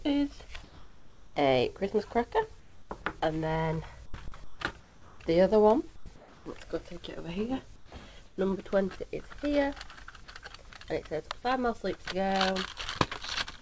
is a Christmas cracker and then the other one let's go take it over here number 20 is here and it says five more sleeps to go